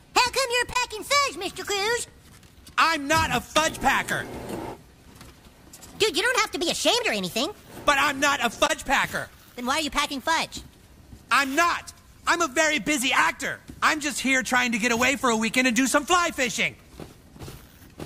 How come you're packing fudge, Mr. Cruise? I'm not a fudge packer. Dude, you don't have to be ashamed or anything. But I'm not a fudge packer. Then why are you packing fudge? I'm not. I'm a very busy actor. I'm just here trying to get away for a weekend and do some fly fishing.